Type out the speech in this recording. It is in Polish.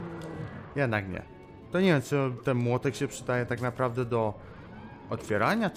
Jednak nie. To nie wiem, czy ten młotek się przydaje tak naprawdę do otwierania,